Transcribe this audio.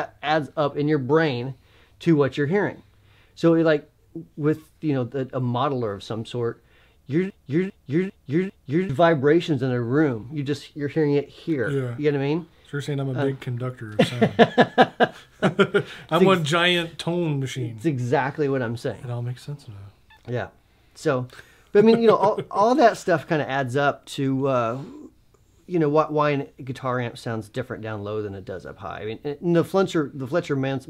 that adds up in your brain to what you're hearing. So like with you know the, a modeler of some sort, you're vibrations in a room. You just you're hearing it here. Yeah. You know what I mean? you're saying I'm a uh, big conductor of sound. I'm one giant tone machine. It's exactly what I'm saying. It all makes sense now. Yeah. So, but I mean, you know, all, all that stuff kind of adds up to, uh, you know, what, why a guitar amp sounds different down low than it does up high. I mean, the Fletcher, the Fletcher Mans,